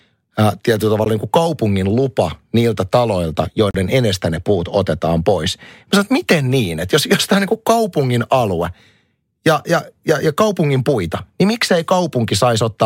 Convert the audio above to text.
ää, äh, tietyllä tavalla niin kuin kaupungin lupa niiltä taloilta, joiden enestä ne puut otetaan pois. Mä sanon, että miten niin, että jos, jos tämä on niin kuin kaupungin alue ja, ja, ja, ja kaupungin puita, niin miksei kaupunki saisi ottaa